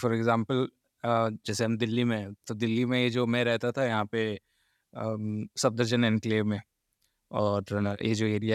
for example जैसे हम दिल्ली में हैं तो दिल्ली में ये जो मैं रहता था यहाँ पे सफदरजन एनक्लेव में और ये जो एरिया